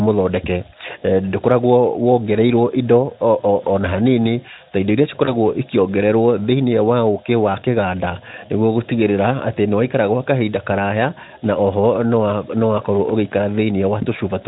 mũthondeke eeh ndokoragwo wongereirwo indo oo ona hanini, ta indo iria ikoragwo ikiongererwo thĩinĩ wa ũkĩ wa kĩganda nĩguo gũtigĩrĩra atĩ nĩ waikara gwa kahinda karaya, na oho nĩ wa nĩ wakorwo ũgĩikara thĩinĩ wa tũcuba